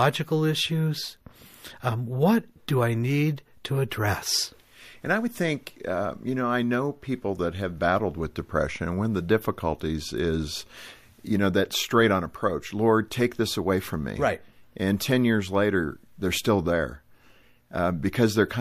issues? Um, what do I need to address? And I would think, uh, you know, I know people that have battled with depression. And one of the difficulties is, you know, that straight on approach Lord, take this away from me. Right. And 10 years later, they're still there. Uh, because they're kind